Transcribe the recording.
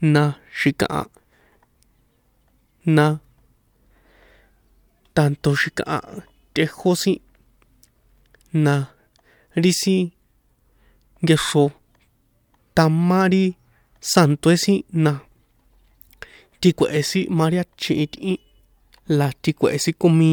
na xi̱kaha na tanto xi̱kaha tꞌejó sin na ri sin nkexro tamá ri sántoé sin na tjikue̱he sin mariachi itꞌín la tjikue̱he sin comida